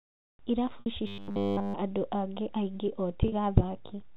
Irabu ici cĩandĩkaga andũ angĩ aingĩ o tiga athaki